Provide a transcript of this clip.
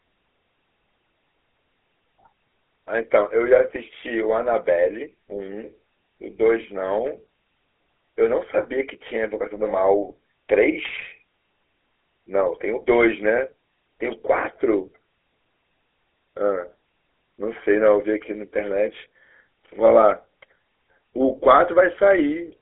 Ah, Então, eu já assisti o Annabelle, o 1, o 2 não. Eu não sabia que tinha Invocação do Mal Três Não, tem o 2, né? Tem o 4. Ah, não sei, não, eu vi aqui na internet. Vou lá. O 4 vai sair.